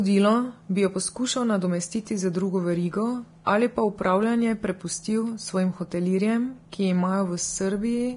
zgodilo, bi jo poskušal nadomestiti z drugo verigo, ali pa upravljanje prepustil svojim hotelirjem, ki imajo v Srbiji